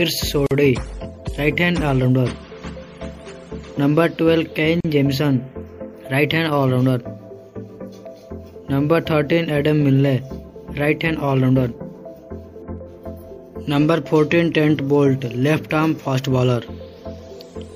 years Sodhi right hand allrounder number twelve Kyle Jamieson right hand allrounder number thirteen Adam Milne right hand allrounder number fourteen Trent Boult left arm fast bowler